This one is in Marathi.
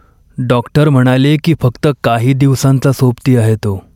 डॉक्टर म्हणाले की फक्त काही दिवसांचा सोबती आहे तो.